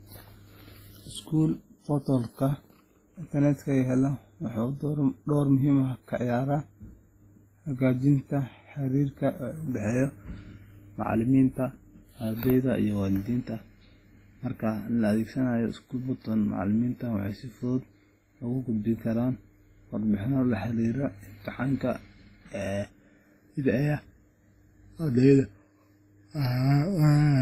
School portals internetka yaalla waxay door muhiim ah ka ciyaaraan hagaajinta xiriirka u dhexeeya macallimiinta, ardayda, iyo waalidiinta. Marka la adeegsado school portal, macallimiintu waxay si fudud ugu gudbin karaan warbixino la xiriira imtixaannada, dhibcaha, shaqooyinka guriga, iyo jadwalka fasalka. Ardaydu waxay marin u